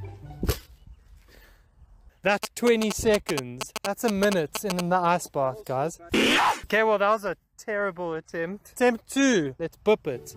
That's 20 seconds. That's a minute in, the ice bath, guys. okay, well, that was a terrible attempt. Attempt two. Let's bop it.